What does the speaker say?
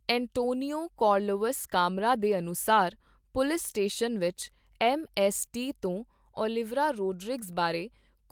Antonio Carlos Camara ਦੇ ਅਨੁਸਾਰ, police station ਵਿੱਚ ਐੱਮ ਐੱਸ ਟੀ ਤੋਂ ਓਲੀਵੀਰਾ ਰੋਡ੍ਰਿਗਜ਼ ਬਾਰੇ